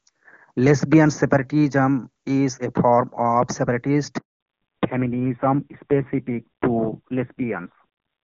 Lesbian separatism is a form of separatist feminism specific to lesbians.